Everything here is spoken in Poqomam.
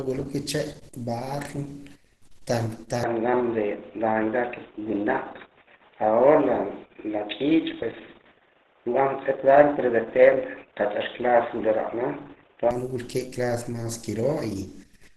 wula uche' barro tan tan nrinaam daño keh winaq ahora la ch'iich pues nrub'an juntz'ip daño pero depende qacha ar clase wula ro'na wilkee' clase más kiroo y